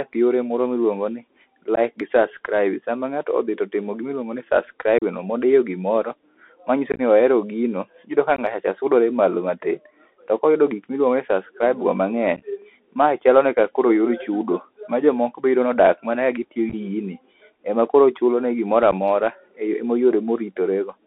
yore moro miluongo ni like gi subsribe. Sama ng'ato otimo gima iluongo ni subscribe modiyo gimoro matiende ni ohero gino, iyudo ka ng'acha cha sudore malo matin. Tom koyudo gik miluongo ni subscribe go mang'eny, ma chalo kaka koro moyudo chudo ma jomoko be koro iyudo nodak katiyo gini ema koro chulone gimoro amora eyore moritorego.